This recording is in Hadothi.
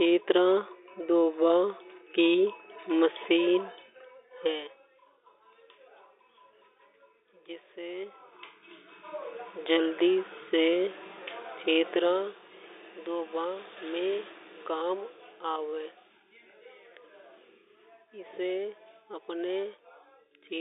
छितरा धोबा कि मशीन हे। जिसे जल्दी से छितरा धोबा में काम आवे। इसे अपने